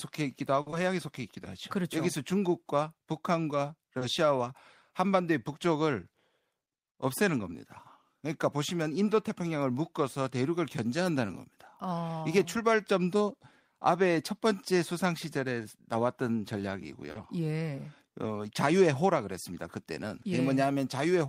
속해 있기도 하고 해양에 속해 있기도 하죠. 그렇죠. 여기서 중국과 북한과 러시아와 한반도의 북쪽을 없애는 겁니다. 그러니까 보시면 인도 태평양을 묶어서 대륙을 견제한다는 겁니다. 어. 이게 출발점도 아베의 첫 번째 수상 시절에 나왔던 전략이고요. 예. 어, 자유의 호라 그랬습니다. 그때는. 예. 이게 예. 뭐냐면 자유의